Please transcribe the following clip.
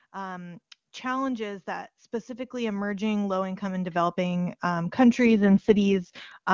um, challenges that specifically emerging low income and developing um, countries and cities